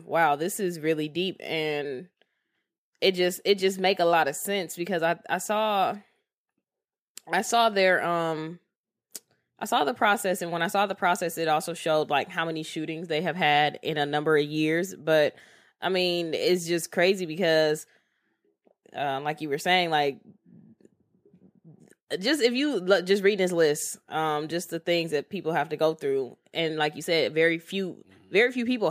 wow this is really deep and it just it just make a lot of sense because i i saw i saw their um i saw the process and when i saw the process it also showed like how many shootings they have had in a number of years but i mean it's just crazy because uh, like you were saying like just if you look, just reading this list, um, just the things that people have to go through, and like you said, very few, very few people